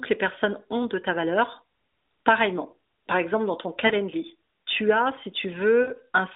que les personnes ont de ta valeur, pareillement. Par exemple, dans ton calendrier, tu as, si tu veux, un